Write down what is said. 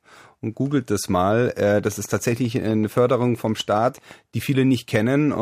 und googelt das mal. Äh, das ist tatsächlich eine Förderung vom Staat, die viele nicht kennen.